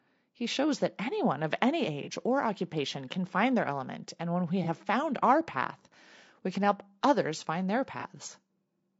He shows that anyone of any age or occupation can find their element, and when we have found our path, we can help others find their paths.